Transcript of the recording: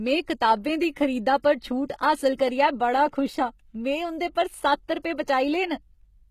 में किताबें दी खरीदा पर छूट हासल करियै बड़ा खुश हा। में उं'दे पर सत्त रपेऽ बचाई ले न!